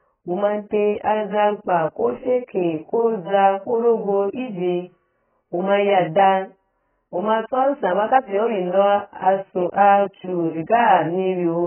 u ma pyin a zamkpa ko fyaken ko za ko rogo ki jen u ma ya da u ma tsau san ba kapya u bi ndo ason achu ri ga myi hwoo